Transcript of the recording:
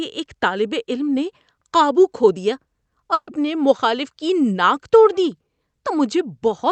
ایک طالب علم نے قابو کھو دیا اور اپنے مخالف کی ناک توڑ دی تو مجھے بہت